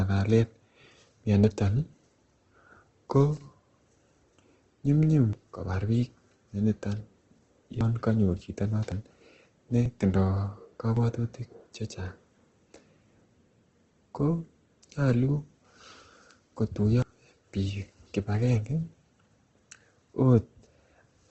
kongalalen mioniton nii ko nyumnyum kobar bik mioniton yon konyor chito noton ne tindo kobwotutik chechang. Ko nyolu kotuyo bik kipagenge ot